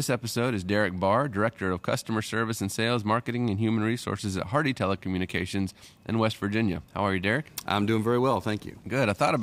this episode is Derek Barr, Director of Customer Service and Sales, Marketing, and Human Resources at Hardy Telecommunications in West Virginia. How are you, Derek? I'm doing very well. Thank you. Good. I thought